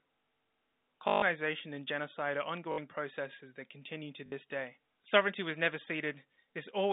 Colonization and genocide are ongoing processes that continue to this day. Sovereignty was never ceded. This always